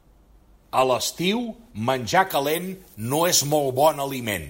A l'estiu menjar calent no és molt bon aliment.